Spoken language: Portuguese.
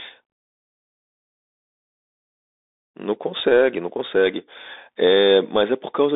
não consegue, não consegue. É, mas é por causa